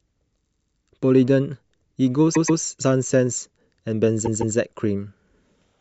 Polident Ego Sunsense and Benzac Cream